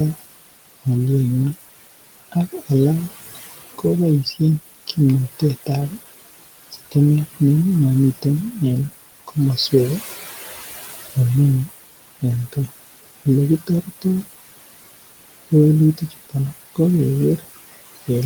barak alyenywan ak alak koboisien kimnatetab sitimet nemamiten en komoswek oleo en kaa. Olekitortoi keweluti chuton ko keger kele